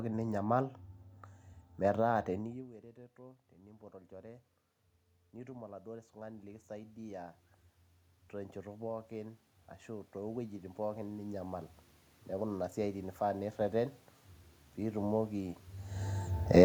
pookin ninyamal metaa teniyieu eretoto tenimpot olchore nitum oladuo tung'ani likisaidia tenchoto pookin ashu toowuejitin pookin ninyamal neeku nena isiatin nifaa nirreten piitumoki ee